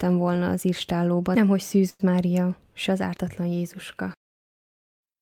volna az írstálóban, nemhogy Szűz Mária, s az ártatlan Jézuska.